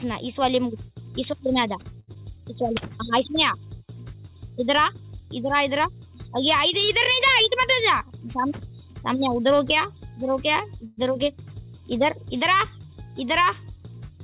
घुसना इस वाले में इस वाले में आ जा तो चल आ इधर आ इधर आ इधर आ इधर नहीं जा इधर मत जा सामने सामने उधर हो क्या इधर हो क्या इधर हो के इधर इधर आ इधर आ